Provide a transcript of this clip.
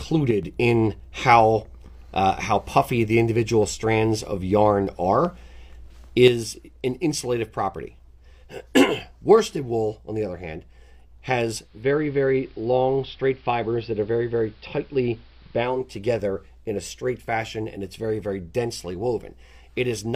included in how uh, how puffy the individual strands of yarn are is an insulative property. Worsted wool, on the other hand, has very, very long, straight fibers that are very, very tightly bound together in a straight fashion, and it's very, very densely woven. It is